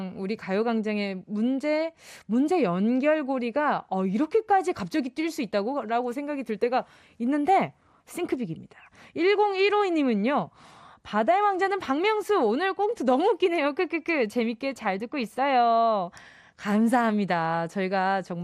우리 가요광장의 문제, 문제 연결고리가, 어, 이렇게까지 갑자기 뛸 수 있다고? 라고 생각이 들 때가 있는데, 싱크빅입니다. 10152님은요, 바다의 왕자는 박명수 오늘 꽁트 너무 웃기네요. 크크크 재밌게 잘 듣고 있어요. 감사합니다. 저희가